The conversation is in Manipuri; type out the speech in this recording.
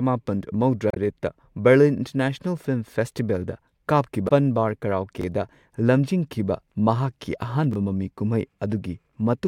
ꯆꯃꯥꯄꯟ ꯃꯧꯗ꯭ꯔꯥ ꯇꯔꯦꯠꯇ ꯕꯔꯂꯤꯟ ꯏꯟꯇꯔꯅꯦꯁꯅꯦꯜ ꯐꯤꯜꯝ ꯐꯦꯁꯇꯤꯕꯦꯜꯗ ꯀꯥꯞꯈꯤꯕ ꯐꯟ ꯕꯥꯔ ꯀꯔꯥꯎꯀꯦꯗ ꯂꯝꯖꯤꯡꯈꯤꯕ ꯃꯍꯥꯛꯀꯤ ꯑꯍꯥꯟꯕ ꯃꯃꯤ ꯀꯨꯝꯍꯩ ꯑꯗꯨꯒꯤ